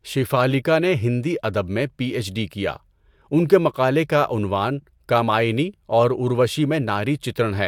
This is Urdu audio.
شیفالیکا نے ہندی ادب میں پی ایچ ڈی کیا۔ ان کے مقالے کا عنوان کامایانی اور اُروشی میں ناری چِتْرَن ہے۔